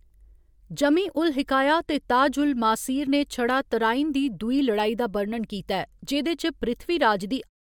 जमी उल हिकाया ते ताज उल मासीर ने छड़ा तराइन दी दूई लड़ाई दा बर्णन कीता ऐ, जेह्‌‌‌दे च पृथ्वीराज दी हार